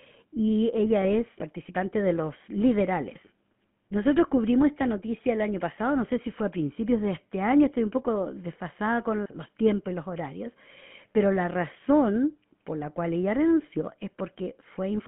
y ella es participante de los liberales. Nosotros cubrimos esta noticia el año pasado, no sé si fue a principios de este año, estoy un poco desfasada con los tiempos y los horarios, pero la razón por la cual ella renunció es porque fue